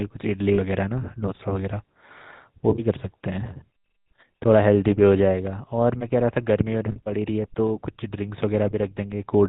कुछ इडली वगैरह ना डोसा वगैरह वो भी कर सकते हैं थोड़ा हेल्दी भी हो जाएगा और मैं कह रहा था गर्मी वर्मी पड़ी रही है तो कुछ ड्रिंक्स वगैरह भी रख देंगे कोल्ड